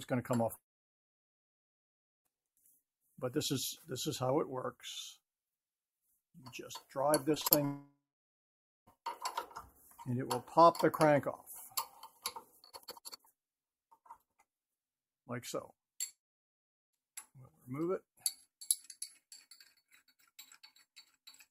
going to come off but this is this is how it works. You just drive this thing and it will pop the crank off. Like so. We'll remove it.